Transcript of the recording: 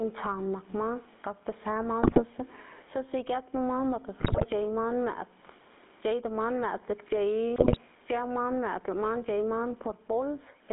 ntsan nak man gakda së man snusa, snusa igëtma man porke lo c̲h̲ey man mëꞌd, c̲h̲eyda man mëꞌd ziꞌk ic̲h̲ë man mëꞌd, lëꞌ man c̲h̲ey man por bols,